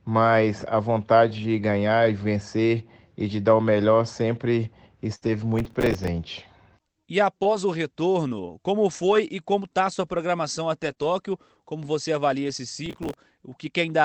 mas a vontade de ganhar e vencer e de dar o melhor sempre esteve muito presente. E após o retorno, como foi e como está a sua programação até Tóquio? Como você avalia esse ciclo? O que, que ainda